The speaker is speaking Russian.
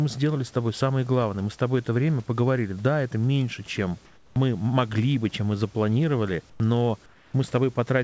мы сделали с тобой самое главное. Мы с тобой это время поговорили. Да, это меньше, чем мы могли бы, чем мы запланировали, но мы с тобой потратили